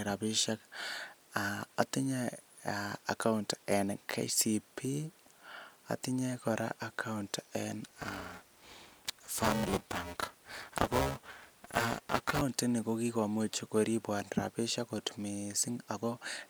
rabisiek atinye account en KCB ih, atinye account en family bank Ako ak account ini ko kikomuch koribuan rabinik kot missing ako